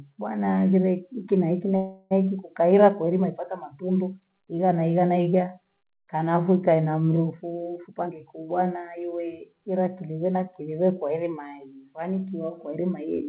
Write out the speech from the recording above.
bana aimbile hiki na hiki na hichi kukaila kulima chi hata matundu ila naila nivya kanafrika inamrufuu fupange kubhaa na iwe ila kilibhona kiliwekwa eremayi yanikiwakwa eremayi